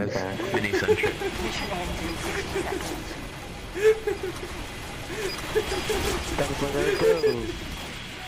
Mini centric.